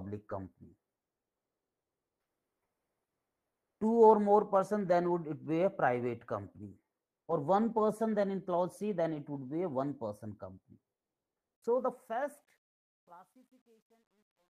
public company two or more person then would it be a private company or one person then in clause c then it would be a one person company so the first classification is on